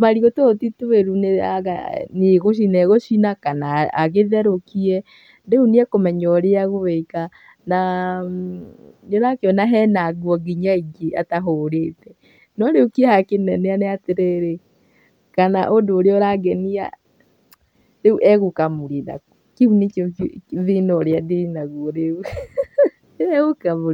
Tũmarigũ tũu ti tũĩru kana nĩ gũcina egũcina kana agĩtherũkie. Rĩu nĩekũmenya ũrĩa egũĩka na nĩũrakĩona he na nguo kinya ingĩ atahũrĩte.No rĩu kĩeha kĩnene nĩatĩrĩrĩ, kana ũndũ ũrĩa ũrangenia rĩu egũkamũrĩra kũ? Kĩu nĩkĩo, thĩna ũrĩa ndĩnaguo rĩu. egũkamũrĩra